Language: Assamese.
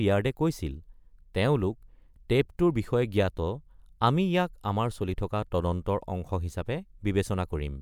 য়াৰ্ডে কৈছিল, তেওঁলোক “টেপটোৰ বিষয়ে জ্ঞাত; আমি ইয়াক আমাৰ চলি থকা তদন্তৰ অংশ হিচাপে বিবেচনা কৰিম”।